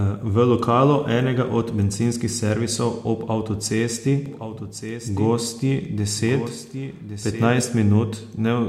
V lokalu enega od bencinskih servisov ob avtocesti gostji deset, petnajst minut